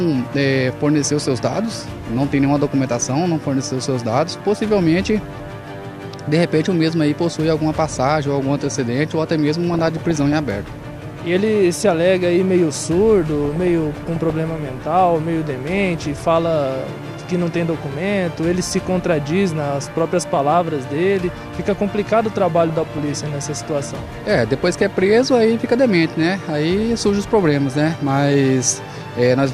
é, forneceu seus dados, não tem nenhuma documentação, não forneceu seus dados. Possivelmente de repente o mesmo aí possui alguma passagem ou algum antecedente ou até mesmo um mandado de prisão em aberto. E ele se alega aí meio surdo, meio com problema mental, meio demente, fala que não tem documento, ele se contradiz nas próprias palavras dele. Fica complicado o trabalho da polícia nessa situação. É, depois que é preso, aí fica demente, né? Aí surgem os problemas, né? Mas é, nós